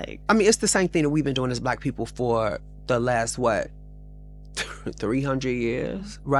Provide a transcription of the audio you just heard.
like? I mean, it's the same thing that we've been doing as black people for the last what 300 years,